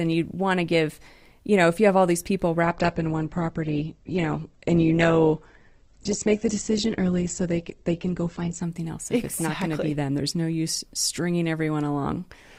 And you want to give, you know, if you have all these people wrapped up in one property, you know, and you know, just make the decision early so they, they can go find something else if exactly. it's not going to be them. There's no use stringing everyone along.